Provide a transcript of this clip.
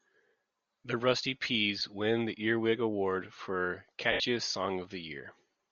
The Rusty Ps win the "Earwig Award" for catchiest song of the year.